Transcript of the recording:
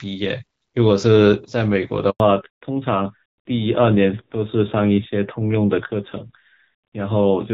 毕业。如果是在美国的话，通常第一二年都是上一些通用的课程，然后就